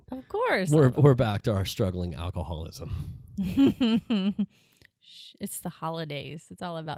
Of course. We're we're back to our struggling alcoholism. it's the holidays. It's all about